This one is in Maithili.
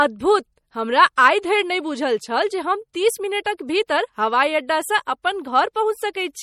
अद्भुत! हमरा आइ धरि नहि बूझल छल जे हम तीस मिनटक भीतर हवाई अड्डासँ अपन घर पहुँच सकैत